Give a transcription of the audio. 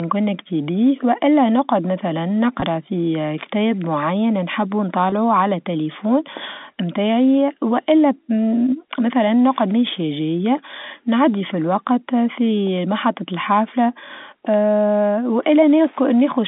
نكونتكت بيه والا نقعد مثلا نقرأ في كتاب معين نحبوا نطالعوا على التليفون بتاعي وإلا مثلا نقعد ماشية چاية نعدي في الوقت في محطة الحافلة آآ وإلا ناك ناخد